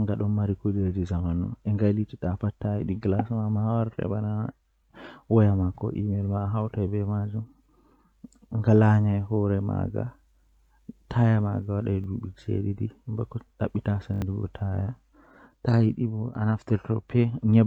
nder siyaasa Eyi, ko fii taƴi ɓe foti yimɓe ɗe ngoni e nder ndiyam politique. Ɓuri ko waɗde, ɓe waawi sosde e ngoodi e heɓugol farɗe